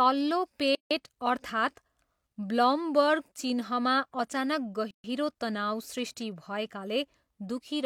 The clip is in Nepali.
तल्लो पेट अर्थात् ब्लमबर्ग चिह्नमा अचानक गहिरो तनाउ सृष्टि भएकाले